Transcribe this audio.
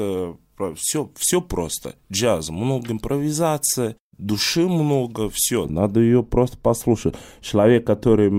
все, все просто. Джаз, много импровизации, души много, все, надо ее просто послушать. Человек, который